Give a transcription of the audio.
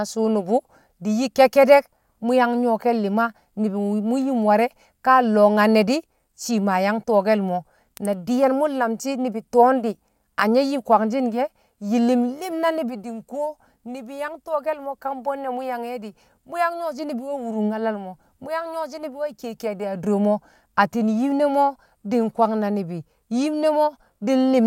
sṵṵ nṵbṵ di̱ yi kekke̱de̱k mṵ yang nyo̱ke̱l li̱ma, ni̱bi̱ wṵ mṵ yim war e̱ ka a nlo̱o̱ nyanne di shi ma yang to̱o̱ke̱l me̱ na diyen mu mlamshi ni̱bi̱ to̱o̱n di̱ anya yi kwangshin ke yi li̱mli̱m na ni̱bi̱ di̱ nko, ni̱bi̱ yang to̱o̱ke̱l mo̱ ka nbwe̱nne̱ mṵ yang e̱ di, mṵ yang nyo̱shi̱ ni̱bi̱ yang wurung, nyalal mo̱ mṵ yang nyo̱shi ni̱bi̱ we kiye ke̱e̱di̱ a dure mo̱ atti̱n yim ne mo di̱ nkwang na ni̱bi̱ yim ne̱ mo̱ di̱ nli̱m